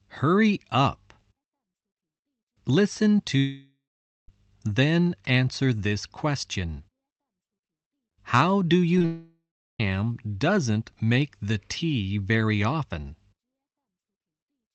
Hurry Up. Listen to then answer this question How do you Sam doesn't make the tea very often?